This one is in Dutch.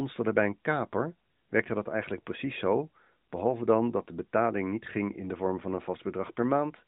aanmonsterde bij een kaper, werkte dat eigenlijk precies zo, behalve dan dat de betaling niet ging in de vorm van een vast bedrag per maand,